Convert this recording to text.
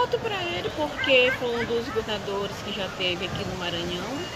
voto para ele, porque foi um dos governadores que já teve aqui no Maranhão,